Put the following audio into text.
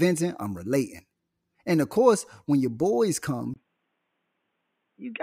venting. I'm relating. And of course, when your boys come, you